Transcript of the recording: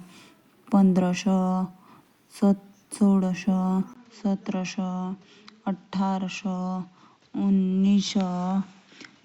पिचियासी, चोरासी, तिरासी,